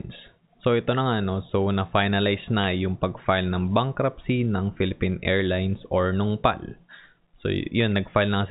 So ito na nga no, so na-finalize na yung pag-file ng bankruptcy ng Philippine Airlines or nung PAL. So yun, nag-file na